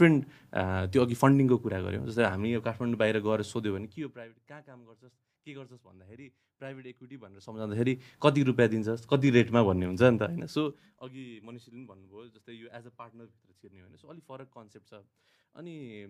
different त्यो अघि फन्डिङको कुरा गऱ्यौँ जस्तै हामी यो काठमाडौँ बाहिर गएर सोध्यो भने के हो प्राइभेट कहाँ काम गर्छस् के गर्छस् भन्दाखेरि प्राइभेट इक्विटी भनेर सम्झाउँदाखेरि कति रुपियाँ दिन्छस् कति रेटमा भन्ने हुन्छ नि त होइन सो अघि मनिषीले पनि भन्नुभयो जस्तै यो एज अ पार्टनरभित्र छिर्ने होइन सो अलिक फरक कन्सेप्ट छ अनि